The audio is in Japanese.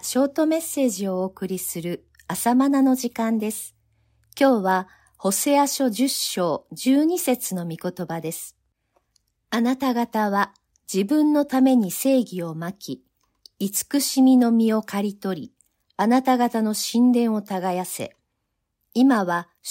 ショートメッセージをお送りする朝マナの時間です。今日は、ホセア書10章12節の御言葉です。あなた方は自分のために正義をまき、慈しみの実を刈り取り、あなた方の神殿を耕せ。今は